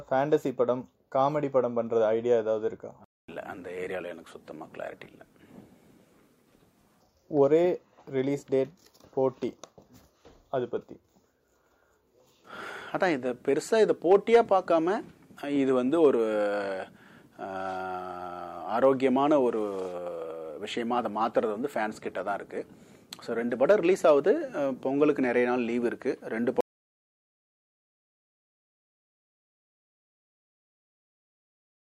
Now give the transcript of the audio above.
fantasy படம் comedy படம் பண்ணுறது ஐடியா ஏதாவது இருக்கா இல்லை அந்த ஏரியாவில் எனக்கு சுத்தமாக கிளாரிட்டி இல்லை ஒரே ரிலீஸ் டேட் போட்டி அது பற்றி அதான் இதை பெருசாக இதை போட்டியாக பார்க்காம இது வந்து ஒரு ஆரோக்கியமான ஒரு விஷயமாக அதை மாற்றுறது வந்து ஃபேன்ஸ் கிட்ட தான் இருக்குது ஸோ ரெண்டு படம் ரிலீஸ் ஆகுது பொங்கலுக்கு நிறைய நாள் லீவ் இருக்குது ரெண்டு